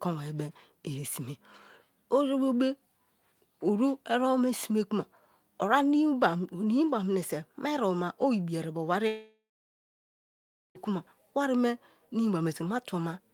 be o eribo me sine kuma o onimi ba menese mi orcho ma o ibi erebo owari kuma wari me nimi ba minese ma tubo ma